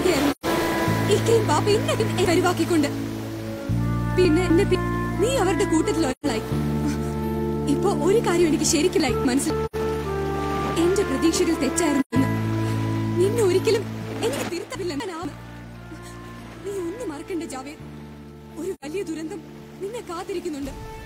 ചെയ്യുകയായിരുന്നു ഇക്കയും പാപ്പയും എന്നെ കരുവാക്കിക്കൊണ്ട് പിന്നെ പിന്നെ നീ അവരുടെ കൂട്ടത്തിൽ ഒരാളായി ഇപ്പോ ഒരു കാര്യം എനിക്ക് ശരിക്കും മനസ്സിലായി എന്റെ പ്രതീക്ഷകൾ തെറ്റായിരുന്നുവെന്ന് നിന്നെ ഒരിക്കലും എനിക്ക് തിരുത്താനാവില്ലെന്ന് നീ ഒന്നും മറക്കണ്ട ജാവേദ് ഒരു വലിയ ദുരന്തം നിന്നെ കാത്തിരിക്കുന്നുണ്ട്